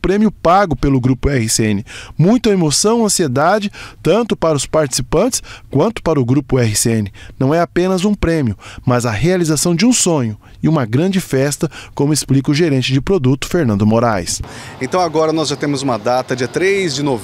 prêmio pago pelo grupo RCN. Muita emoção, ansiedade, tanto para os participantes quanto para o grupo Grupo RCN não é apenas um prêmio, mas a realização de um sonho e uma grande festa, como explica o gerente de produto, Fernando Moraes. Então agora nós já temos uma data, dia 3 de